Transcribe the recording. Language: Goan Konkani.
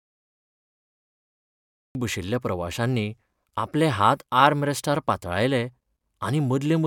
बशिल्ल्या प्रवाशांनी आपले हात आर्मरॅस्टार पातळायले आनी मदले